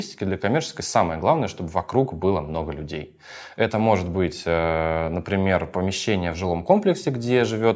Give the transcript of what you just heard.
Для коммерческой самое главное, чтобы вокруг было много людей. Это может быть, э, например, помещение в жилом комплексе, где живет